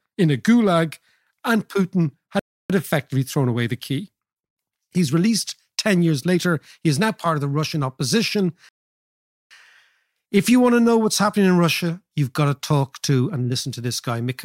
in a gulag, and Putin had effectively thrown away the key. He's released 10 years later. He is now part of the Russian opposition if you want to know what's happening in Russia, you've got to talk to and listen to this guy, Mikhail